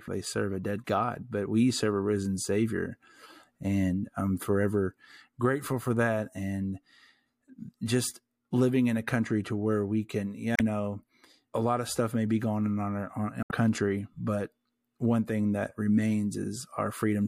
they serve a dead god but we serve a risen savior and I'm forever grateful for that. And just living in a country to where we can, yeah, know, a lot of stuff may be going on on, country, but one thing that remains is our freedom